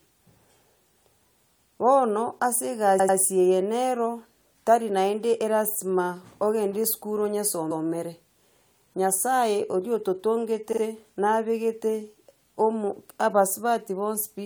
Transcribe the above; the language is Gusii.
Bono ase egasi eye nero, tari naende elasima ogende esukuru onyesomere, nyasare oria ototonge nabegete omo abasubati bonsi pi